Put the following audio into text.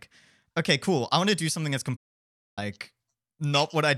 okay, cool, I want to do something that's like not what I